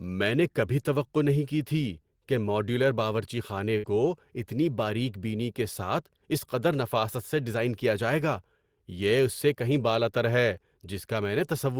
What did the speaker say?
میں نے کبھی توقع نہیں کی تھی کہ ماڈیولر باورچی خانے کو اتنی باریک بینی کے ساتھ اس قدر نفاست سے ڈیزائن کیا جائے گا! یہ اس سے کہیں بالاتر ہے جس کا میں نے تصور